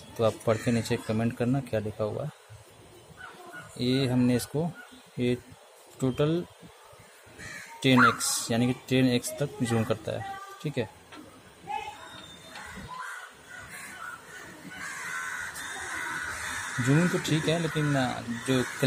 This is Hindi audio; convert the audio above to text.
तो आप पढ़ के नीचे कमेंट करना क्या लिखा हुआ है ये हमने इसको ये टोटल टेन एक्स यानी कि टेन एक्स तक जूम करता है ठीक है जूम तो ठीक है लेकिन जो